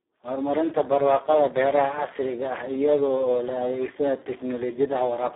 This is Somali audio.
Horumarinta barwaaqada beeraha casriga ah iyadoo la adeegsanayo tignoolajiyada waraabka.